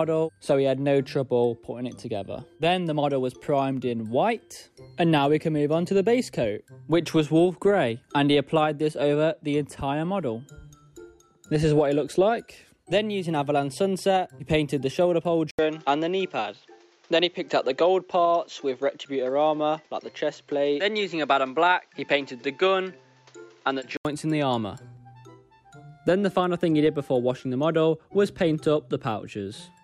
model, so he had no trouble putting it together. Then the model was primed in white, and now we can move on to the base coat, which was wolf grey, and he applied this over the entire model. This is what it looks like. Then using Avalanche Sunset, he painted the shoulder pauldron and the knee pad. Then he picked out the gold parts with Retributor armour, like the chest plate. Then using Abaddon Black, he painted the gun and the joints in the armour. Then the final thing he did before washing the model was paint up the pouches.